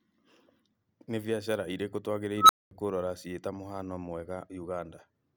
Nĩ biacara irĩku twagĩrĩirwo kũrora ciĩ ta mũhiano mwega Uganda?